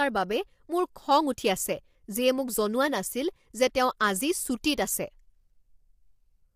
বাবে মোৰ খং উঠি আছে যিয়ে মোক জনোৱা নাছিল যে তেওঁ আজি ছুটীত আছে।